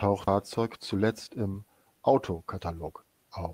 tauchte Fahrzeug zuletzt im "Auto Katalog" auf.